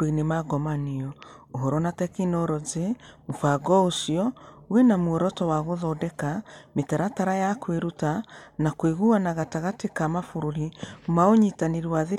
ma ngomanio, ũhoro, na tekinoronjĩ, mũbango ũcio wĩ na muoroto wa gũthondeka mĩtaratara ya kwĩruta na kũiguana gatagatĩ ka mabũrũri ma Ũnyitanĩri wa